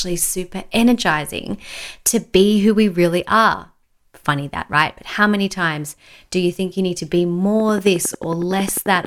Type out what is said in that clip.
super energizing to be who we really are. Funny that, right? But how many times do you think you need to be more this or less that,